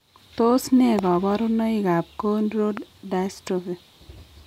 Tos nee kabarunaik ab Cone rod dystrophy ?